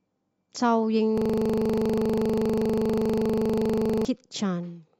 Zhou Ying Kit Chan